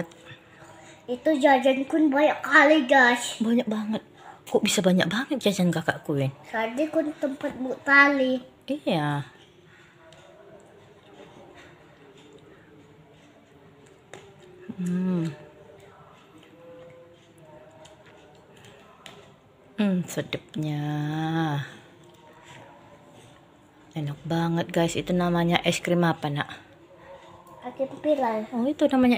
Itu jajan kun banyak kali guys. Banyak banget. Kok bisa banyak banget jajan kakak kuin? Tadi kun tempat bu tali. Iya. Hmm. Hmm, sedapnya. Enak banget guys. Itu namanya es krim apa nak? Es krim viral. Oh itu namanya